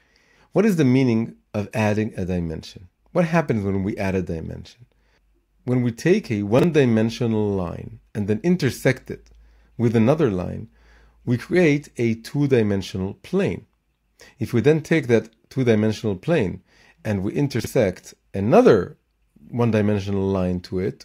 What is the meaning of adding a dimension? What happens when we add a dimension? When we take a one dimensional line and then intersect it with another line, we create a two dimensional plane. If we then take that two dimensional plane and we intersect another one dimensional line to it,